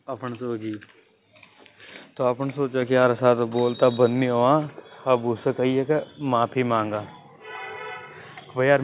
तो आपन सोचा के आसा तो बोलता बंद नि होवा। अब उसे कई हे के माफी मांगा के यार भई